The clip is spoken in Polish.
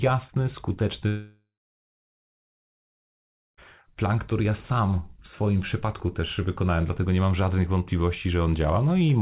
jasny, skuteczny plan, który ja sam w swoim przypadku też wykonałem, dlatego nie mam żadnych wątpliwości, że on działa. No i